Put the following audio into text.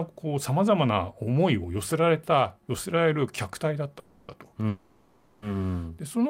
さまざまな思いを寄せられた寄せられる客体だったと、でその